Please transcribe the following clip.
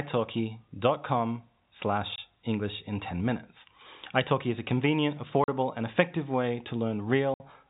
go.italki.com slash English in 10 minutes. italki is a convenient, affordable, and effective way to learn real,